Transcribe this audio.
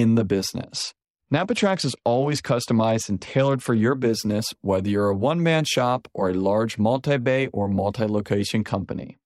in the business. NAPA TRACS is always customized and tailored for your business, whether you're a one man shop or a large multi bay or multi location company.